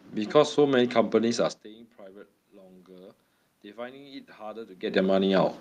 because so many companies are staying private longer they're finding it harder to get their money out